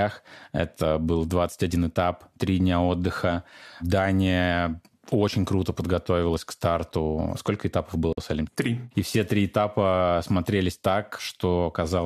полях. Это был 21 этап, три дня отдыха. Дания очень круто подготовилась к старту. Сколько этапов было, с Салим? Три. И все три этапа смотрелись так, что казалось,